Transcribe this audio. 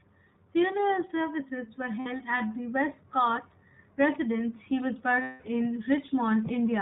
Funeral services were held at the Westcott residence; he was buried in Richmond, Indiana.